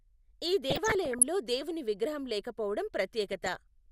ఈ దేవాలయంలో దేవుని విగ్రహం లేకపోవడం ప్రత్యేకత.